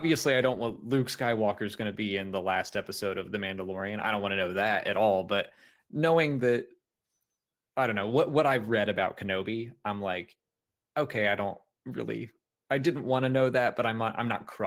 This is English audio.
obviously, I don't want Luke Skywalker is going to be in the last episode of The Mandalorian. I don't want to know that at all. But knowing that, I don't know what what I've read about Kenobi, I'm like, okay, I don't really I didn't want to know that, but I'm not, I'm not